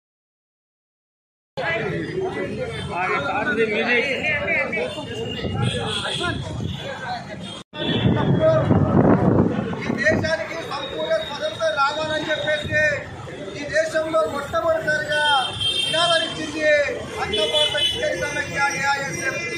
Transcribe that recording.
సంపూర్ణ స్వతంత్రం రావాలని చెప్పేసి ఈ దేశంలో మొట్టమొదటిసారిగా వినాలనిచ్చింది అఖిల భారత విద్యా ఏఐఎస్ఎఫ్